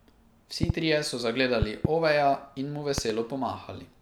Vsi trije so zagledali Oveja in mu veselo pomahali.